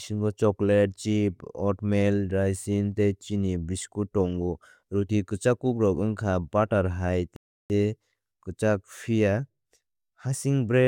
bisingo choklet chip oatmeal raisin tei chini biskut tongo. Roti kwchak kukrok wngkha butter hai tei kwchak. Phiya hasingbread